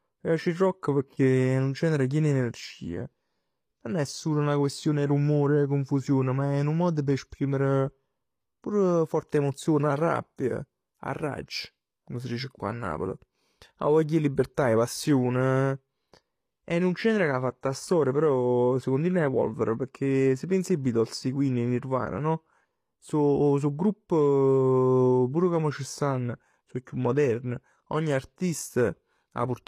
Mi piace il rock pecchè è nu genere chien 'e energie. Nun è sul 'na questione 'e rumore e confusione. Ma è nu modo p' esprimere pur forti emozioni. 'A rabbia, 'arraggio, comm s' dic cà 'a Napl. 'A voglia 'e libertà 'e passion. È nu genere che 'a fatt 'a storia, però s' pò evolvere. Pecchè s' piens 'e Beatles, 'e Nirvana no? So, so grupp, pur che c' stann. So chiù modern. Ogni artista 'a purtat